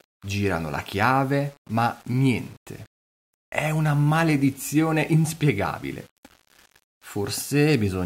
girano la chiave, ma niente. È una maledizione inspiegabile. Forse bisogna